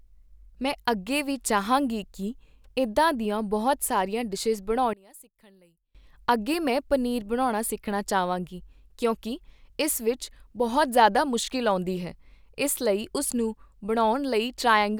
ਮੈਂ ਅੱਗੇ ਵੀ ਚਾਹਾਂਗੀ ਕਿ, ਇੱਦਾਂ ਦੀਆਂ ਬਹੁਤ ਸਾਰੀਆਂ ਡਿਸ਼ੀਜ਼ ਬਣਾਉਣੀਆਂ ਸਿੱਖਣ ਲਈ ਅੱਗੇ ਮੈਂ ਪਨੀਰ ਬਣਾਉਣਾ ਸਿੱਖਣਾ ਚਾਹਵਾਂਗੀ ਕਿਉਂਕਿ ਇਸ ਵਿਚ ਬਹੁਤ ਜ਼ਿਆਦਾ ਮੁਸ਼ਕਿਲ ਆਉਂਦੀ ਹੈ, ਇਸ ਲਈ ਉਸ ਨੂੰ ਬਣਾਉਣ ਲਈ ਟ੍ਰਾਏਐਂਗਲ